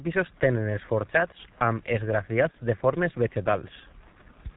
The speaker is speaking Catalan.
pisos tenen els forjats amb esgrafiats de formes vegetals.